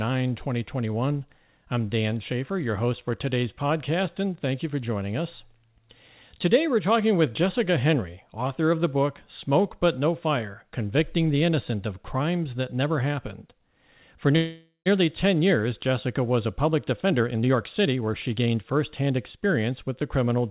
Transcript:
9, 2021. I'm Dan Schaefer, your host for today's podcast, and thank you for joining us. Today we're talking with Jessica Henry, author of the book Smoke But No Fire Convicting the Innocent of Crimes That Never Happened. For nearly 10 years, Jessica was a public defender in New York City, where she gained firsthand experience with the criminal